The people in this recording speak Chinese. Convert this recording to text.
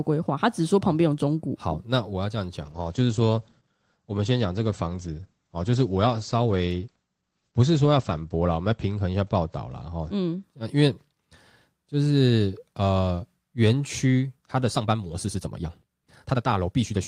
规划，他只说旁边有中古。好，那我要这样讲哦，就是说我们先讲这个房子哦，就是我要稍微不是说要反驳了，我们要平衡一下报道了哈。嗯，因为。就是呃，园区它的上班模式是怎么样？它的大楼必须的需求是